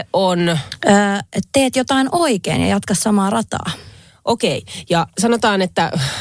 on... Öö, teet jotain oikein ja jatka samaa rataa. Okei, okay. ja sanotaan, että